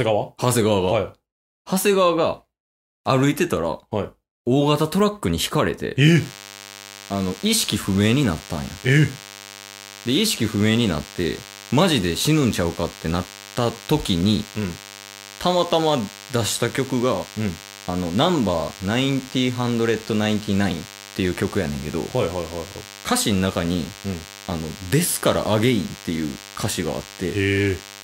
川長谷川が、はい。長谷川が歩いてたら、い大型トラックにひかれて、えあの、意識不明になったんや。えで、意識不明になって、マジで死ぬんちゃうかってなった時に、うん。たまたま出した曲が、うん。あの、ナンバー9 0 9 9っていう曲やねんけど、はいはいはいはい。歌詞の中に、うんあの、ですからアゲインっていう歌詞があって、へえ。